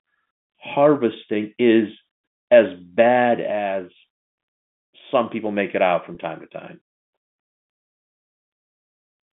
harvesting is as bad as some people make it out from time to time.